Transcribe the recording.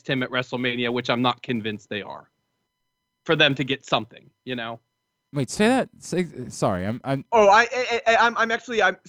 him at WrestleMania, which I'm not convinced they are, for them to get something, you know? Wait, say that. Say, sorry, I'm. I'm... Oh, I, I, am I'm actually. I'm.